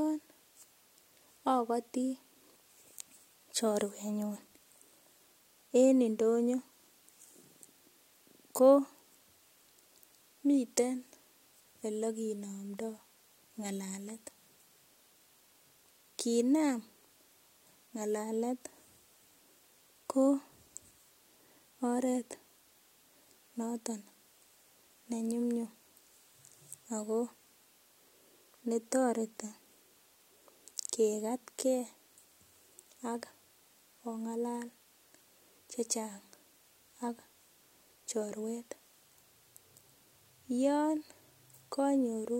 Yon okoti choruenyun en indonyo ko miten olekinomdo ngalalet kinam ngalalet ko oret noton nenyumnyum ako netoreti kikatkee ak ongalal chechang ak choruet , yon konyoru